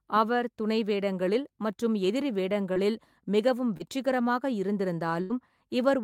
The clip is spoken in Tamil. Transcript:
அவர் துணை வேடங்களில் மற்றும் எதிரி வேடங்களில் மிகவும் வெற்றிகரமாக இருந்திருந்தாலும், இவர்